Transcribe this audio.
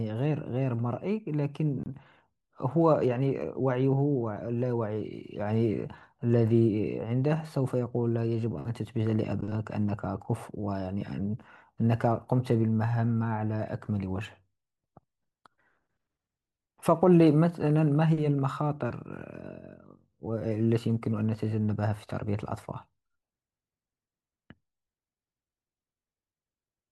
غير غير مرئي لكن هو يعني وعيه وع- لا وعي يعني الذي عنده سوف يقول لا يجب أن تثبت لأباك أنك كفء ويعني أن أنك قمت بالمهمة على أكمل وجه فقل لي مثلا ما هي المخاطر آه، و- التي يمكن أن نتجنبها في تربية الأطفال